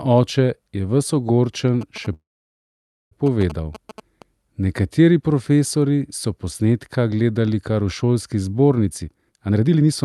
oče je ves ogorčen še povedal: "nekateri profesorji so posnetka gledali kar v šolski zbornici, a naredili niso